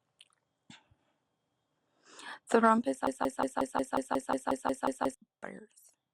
The rump is bars.